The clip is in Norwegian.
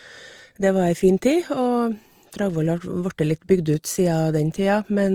Det var ei fin tid, og Dragvoll har vo vorte litt bygd ut sia den tida, men...